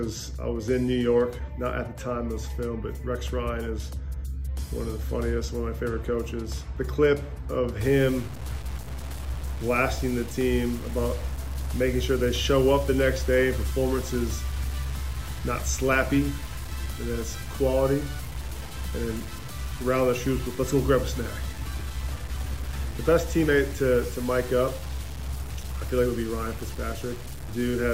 because I was in New York, not at the time of was film, but Rex Ryan is one of the funniest, one of my favorite coaches. The clip of him blasting the team about making sure they show up the next day, performance is not slappy, and then it's quality, and then round their shoes with, let's go grab a snack. The best teammate to, to mic up I feel like it would be Ryan Fitzpatrick. Dude